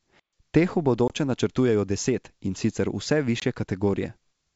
Teh v bodoče načrtujejo deset, in sicer vse višje kategorije.